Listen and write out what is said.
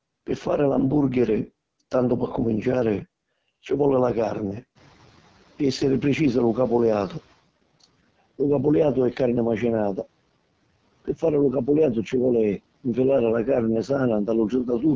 Pi fari l'ambùrghiri, tantu p'accuminciari, ci voli la carni. Pi èssiri precisu: lu capuliatu. Lu capuliatu è carni macinata. Pi fari lu capuliatu, ci voli nfilari la carni sana nta lu tritatuttu